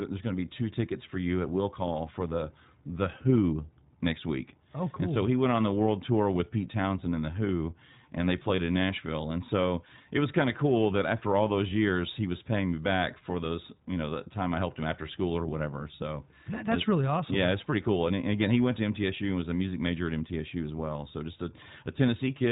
there's going to be two tickets for you at will call for the the Who next week. Oh, cool. And so he went on the world tour with Pete Townshend and The Who, and they played in Nashville. And so it was kind of cool that after all those years, he was paying me back for those, you know, the time I helped him after school or whatever. So that, that's it, really awesome. Yeah, it's pretty cool. And, and again, he went to MTSU and was a music major at MTSU as well. So just a, a Tennessee kid